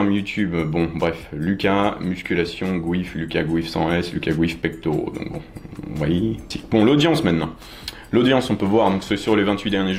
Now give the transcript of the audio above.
YouTube. Bon, bref, Lucas, musculation, Guif, Lucas Guif sans S, Lucas Guif pecto. Donc bon, voyez. Bon, l'audience maintenant. L'audience, on peut voir, donc c'est sur les 28 derniers